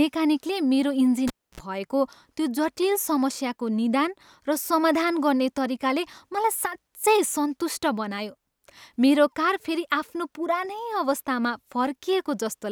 मेकानिकले मेरो इन्जिनमा भएको त्यो जटिल समस्याको निदान र समाधान गर्ने तरिकाले मलाई साँच्चै सन्तुष्ट बनायो, मेरो कार फेरि आफ्नो पुरानै अवस्थामा फर्किएको जस्तो